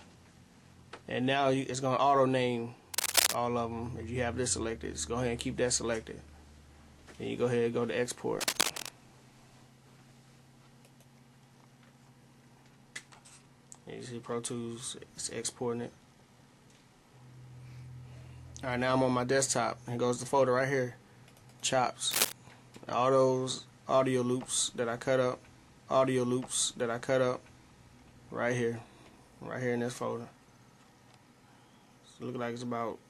and now it's going to auto name all of them if you have this selected just go ahead and keep that selected Then you go ahead and go to export and you see Pro Tools exporting it Alright, now I'm on my desktop. and goes the folder right here. Chops. All those audio loops that I cut up right here. Right here in this folder. It's looking like it's about